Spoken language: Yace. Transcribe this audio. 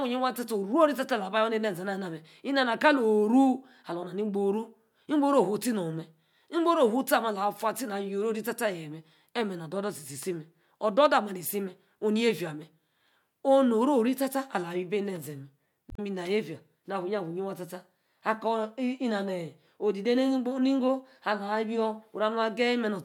oro-ri tsa-tsa, ala ba, ayor nede-ese, ama. ina, naka loru, alor na igboru igboru, ofuu-tie nor meh, igboruu ofuu tie, alah fuu atie na yoro-ri tsa tsa yeeh meh, emeh nor oduu-dull tiefie, isi meh, oduu-duu ama, ali-si, meh onu, yefia meh, onnu-noro-ri tsa-tsa, meh ala yor ebi, ende-ezee meh, mi na yefia, ma-afueiyi afuiyi wwaa tsa-tsa, akor na-ne-odide, ne-zigboru ni-go, alayor, oru atalu ageyi meh, nom,